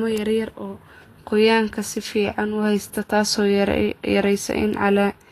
yaryar oo qoyaanka si fiican u haysta taasoo yareysa